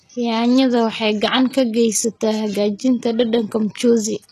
Yaanyada waxay gacan ka geysataa hagaajinta dhadhanka mchuzi.